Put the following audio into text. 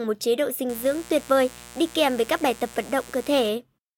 một chế độ dinh dưỡng tuyệt vời đi kèm với các bài tập vận động cơ thể.